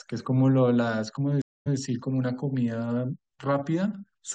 que es como lo, la, es como decir, como una comida rápida,